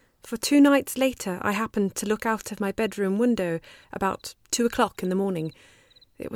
for two nights later I happened to look out of my bedroom window about two o'clock in the morning. It